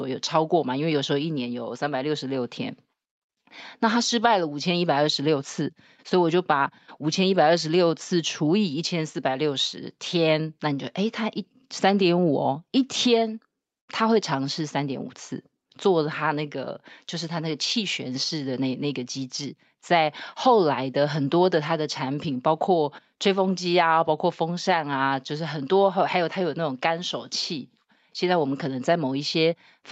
右，超过嘛？因为有时候一年有三百六十六天。那他失败了五千一百二十六次，所以我就把五千一百二十六次除以一千四百六十天，那你就哎，他一三点五哦，一天他会尝试三点五次做他那个，就是他那个气旋式的那那个机制，在后来的很多的他的产品，包括吹风机啊，包括风扇啊，就是很多，还有他有那种干手器。现在我们可能在某一些